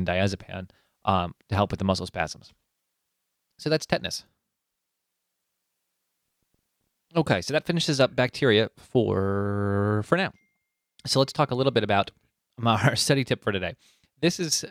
and diazepam um, to help with the muscle spasms. So, that's tetanus. Okay, so that finishes up bacteria for for now. So let's talk a little bit about our study tip for today. This is